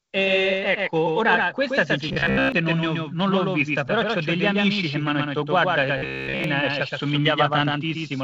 E, ecco, ora questa sinceramente non, ne ho- non l'ho vista, però ho degli amici che mi hanno detto guarda che The Strain eh, ci assomigliava tantissimo,